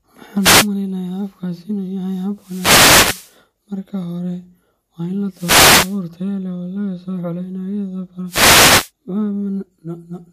Waxan u maleynaya xabkas inu yahay hab wanagsan, Marka hore, waa in la doortaa abuur tayo leh oo laga soo xulay noocyada hadhukas